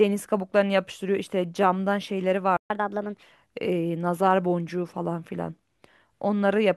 Deniz kabuklarını yapıştırıyor. işte camdan şeyleri vardı ablamın. e, nazar boncuğu falan filan. Onları